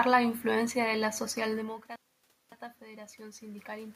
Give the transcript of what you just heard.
la influencia de la socialdemócrata Federación Sindical